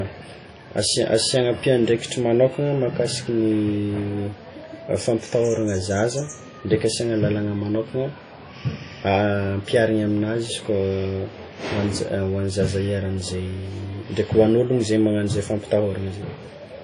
asi- asiàgna mpiandraikitry magnokana mahakasiky ny a fampitahôrana zaza ndraiky asiàgna lalàna magnokana ampiariny aminazy izy koa mani- hoan'ny zaza iharan'izay ndraiky hoan'ologno izay magnagno zay fampitahorana zay.